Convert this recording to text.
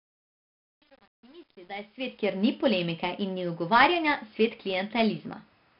leži oziroma si misli, da je svet, kjer ni polemike in ni ugovarjanja, svet klientelizma.